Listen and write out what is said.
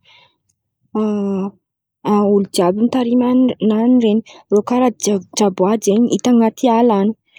olo jiàby mitarimy ren̈y rô karà jaboady zen̈y hita an̈aty ala an̈y